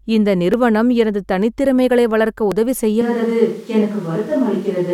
இந்த நிறுவனம் எனது தனித்திறமைகளை வளர்க்க உதவி செய்யாதது எனக்கு வருத்தமளிக்கிறது.